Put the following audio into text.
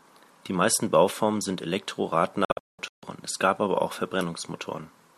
Die meisten Bauformen sind Elektro-Radnabenmotoren, es gab aber auch Verbrennungsmotoren.